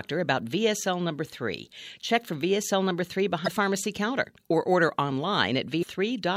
about VSL number three. Check for VSL number three behind the pharmacy counter or order online at VSL3.com